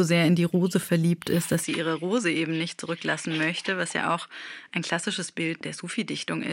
sehr in die Rose verliebt ist, dass sie ihre Rose eben nicht zurücklassen möchte, was ja auch ein klassisches Bild der Sufi-Dichtung